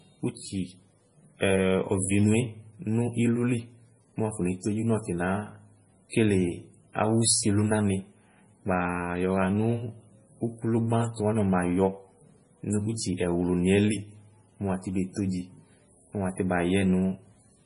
ɔviwe nʋ iloli nowoƒɔne todzi nɔtsi nakele awʋsi lunani kpa yɔxa nʋ okʋlʋ gbɔatɔ wani ɔmayɔ nʋ ʋtsi ɛwlʋniɛ li mʋ watibe todzi mʋ wati bayɛ nʋ